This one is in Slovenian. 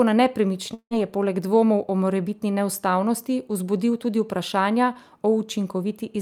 na nepremičnine je poleg dvomov o morebitni neustavnosti vzbudil tudi vprašanja o učinkoviti